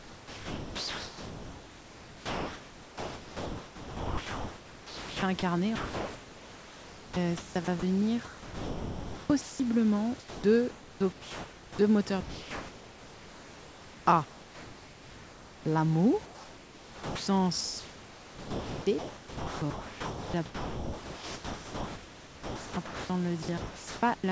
créer au sens de faire, être, dire, enfin voilà, tu vois, ce que tu vas incarner en fait, euh, ça va venir de possiblement deux options, deux moteurs différents. A, l'amour au sens d'agapé. Là encore, j'en ai déjà parlé dans les podcasts précédents, mais c'est important de le dire. C'est pas